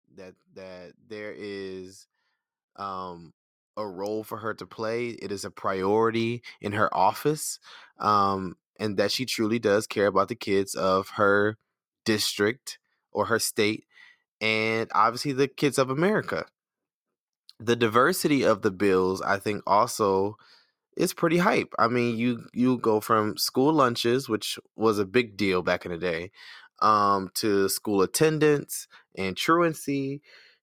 that that there is um a role for her to play. It is a priority in her office, um, and that she truly does care about the kids of her district or her state, and obviously the kids of America. The diversity of the bills, I think, also is pretty hype. I mean, you you go from school lunches, which was a big deal back in the day, um, to school attendance and truancy